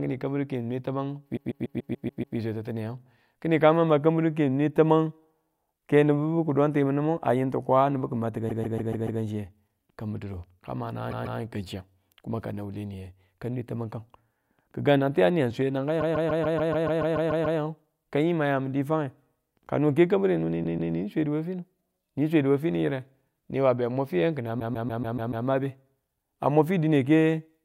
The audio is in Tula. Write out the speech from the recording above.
kini kabiru ke n nwe tamang fi swe titiniyang, kini kaan ma ma kambiru ke n nwe tamangu ke nibi bibu kidon n ti mini mu a yintin ka ga nibu ki ma tikan chiye kambir didu kama naang n kang chiyang kuma ka nan wule niye ka nwe tamang kang kigang nang tiyang niyang swe nangayang kan di ma min di fwange kano, n ke kambire no nin swedu we finu ni swedu we finu yire niwa a be mub fiye kina mabe a mu fi dine ke